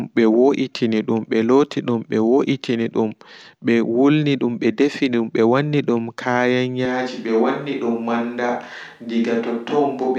ɓe woitini dum ɓe wulnidum ɓe defi dum ɓewannidum kayan yaaji ɓewannidum manda tiga totton ɓo